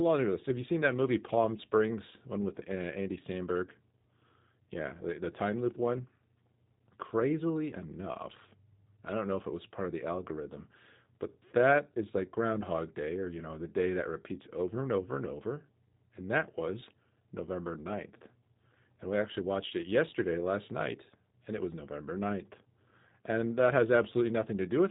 laundry list. Have you seen that movie Palm Springs, one with uh, Andy Samberg? Yeah, the, the time loop one, crazily enough, I don't know if it was part of the algorithm, but that is like Groundhog Day or, you know, the day that repeats over and over and over. And that was November 9th. And we actually watched it yesterday, last night, and it was November 9th. And that has absolutely nothing to do with